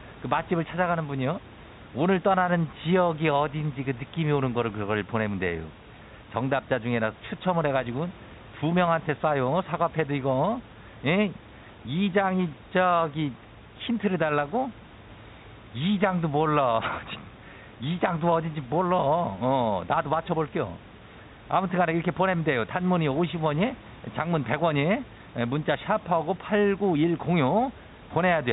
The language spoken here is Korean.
그 맛집을 찾아가는 분이요. 오늘 떠나는 지역이 어딘지 그 느낌이 오는 거를 그걸 보내면 돼요. 정답자 중에나 추첨을 해가지고 두 명한테 쏴요. 사과 패드 이거. 예? 이장이 저기 힌트를 달라고? 이장도 몰라. 진짜. 이 장도 어딘지 몰라. 어, 나도 맞춰볼게요. 아무튼 간에 이렇게 보내면 돼요. 단문이 50원이, 장문 100원이, 예, 문자 샵하고 89106 보내야 돼.